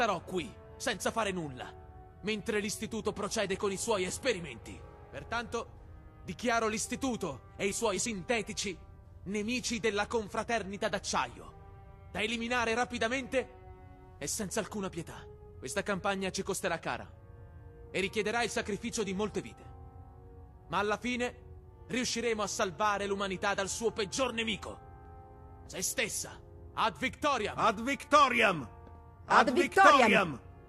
starò qui, senza fare nulla, mentre l'istituto procede con i suoi esperimenti. Pertanto, dichiaro l'istituto e i suoi sintetici nemici della confraternita d'acciaio, da eliminare rapidamente e senza alcuna pietà. Questa campagna ci costerà cara e richiederà il sacrificio di molte vite. Ma alla fine riusciremo a salvare l'umanità dal suo peggior nemico. Se stessa. Ad Victoriam! Ad Victoriam! Ad Victoriam.